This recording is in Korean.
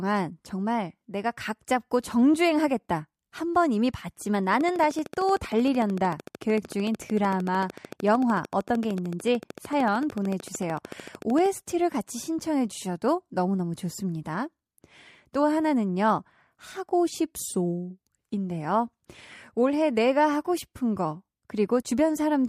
동안 정말 내가 각 잡고 정주행하겠다. 한 번 이미 봤지만 나는 다시 또 달리련다. 계획 중인 드라마, 영화 어떤 게 있는지 사연 보내주세요. OST를 같이 신청해 주셔도 너무너무 좋습니다. 또 하나는요, 하고 싶소인데요. 올해 내가 하고 싶은 거, 그리고 주변 사람들에게